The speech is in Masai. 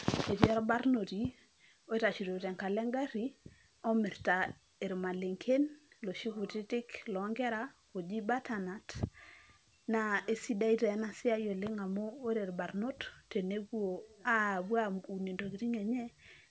etii orbarnoti oitashito tenkalo engarii omirrta irmalengen loshi kutitik lonkera oji butter nut naa eisidai taa ena siai amu ore irbarnot tenepuo apuo aun intokitin enye